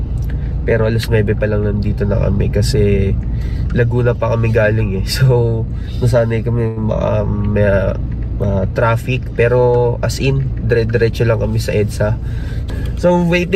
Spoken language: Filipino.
Pero alas 9 pa lang nandito na kami kasi Laguna pa kami galing eh. So, nasanay kami maka, may, uh, traffic. Pero as in, dire-diretso lang kami sa EDSA. So, waiting